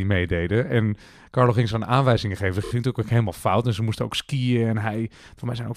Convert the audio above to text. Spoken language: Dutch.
meededen. En Carlo ging ze aanwijzingen geven. Dat ging natuurlijk ook helemaal fout. En ze moesten ook skiën. En hij, voor mij zijn ook